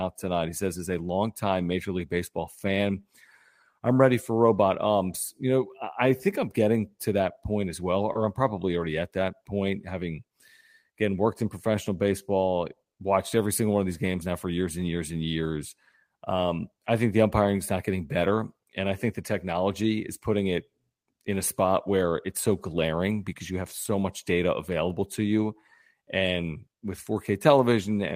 out tonight. He says, as a longtime Major League Baseball fan, I'm ready for robot arms. You know, I think I'm getting to that point as well, or I'm probably already at that point, having again worked in professional baseball, watched every single one of these games now for years and years and years. Um, I think the umpiring is not getting better, and I think the technology is putting it in a spot where it's so glaring because you have so much data available to you. And with 4K television and